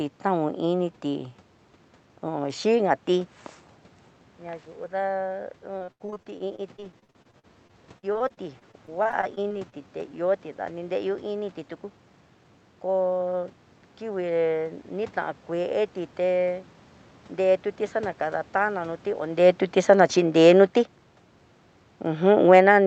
taon initi ho xhingati ñayuda ha kuti i iinti ihoti nguainiti koti ndayeyo initi tuku ko kingue nitan ngueti, ité detuti xadakana tanoniti ho detuti xana xhidetuti, ujun nguena ni